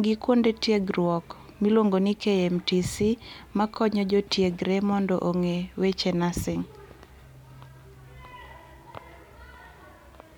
gi kuonde tiegruok miluongo ni KMTC makonyo jotiegre mondo onge weche nursing